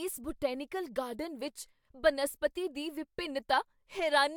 ਇਸ botanical garden ਵਿੱਚ ਬਨਸਪਤੀ ਦੀ ਵਿਭਿੰਨਤਾ